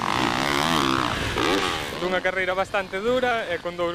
una carrera bastante dura e con dos